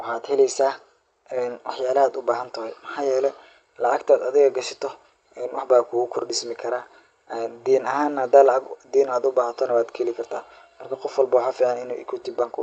waxaad helaysaa waxyaala aad u bahantahay. Maxaa yeelay lacagta aad adiga gashato wax baa kuugu kordhismikara. Deen ahaana hadaad lacag deen aad ubahatana waad ka heli karta. Marka qof walbo waxaa ficaan in equity bank uu